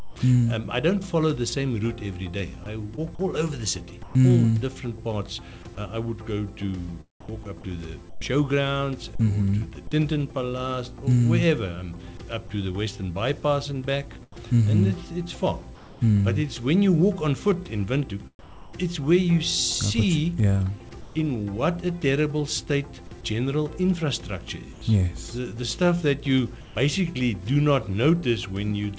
Mm. Um, I don't follow the same route every day. I walk all over the city, mm. all different parts. Uh, I would go to walk up to the showgrounds, mm-hmm. or to hmm. the Tintenpalast, or hmm. wherever. Um, up to the Western Bypass and back, mm-hmm. and it's, it's far. But it's when you walk on foot in Windhoek, it's where you see. Yeah in what a terrible state general infrastructure is. Yes. The, the stuff that you basically do not notice when you